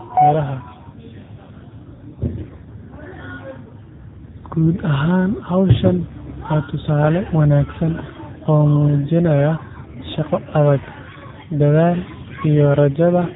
miraha. Guud ahaan, hawshan waa tusaale wanaagsan oo muujinaya shaqo adag, dadaal, iyo rajada